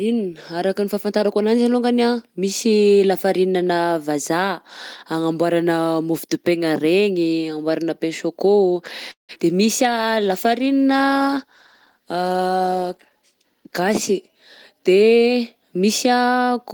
araky ny fahanfatarako ananzy alongany anh misy lafarinina anà vazaha agnamaboarana mofo dipaigna regny, anamboaragna pain choco; de misy anh lafarinina gasy, de misy anh